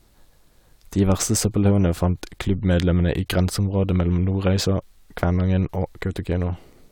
De verste søppelhaugene fant klubbmedlemmene i grenseområdet mellom Nordreisa, Kvænangen og Kautokeino.